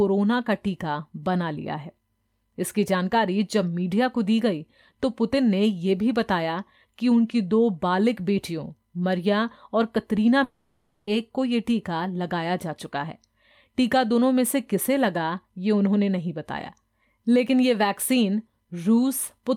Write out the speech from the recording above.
corona का टीका बना लिया है इसकी जानकारी जब मीडिया को दी गई तो पुतिन ने यह भी बताया कि उनकी दो बालिक बेटियों मरिया और कतरीना एक को ये टीका लगाया जा चुका है टीका दोनों में से किसे लगा ये उन्होंने नहीं बताया लेकिन ये वैक्सीन रूस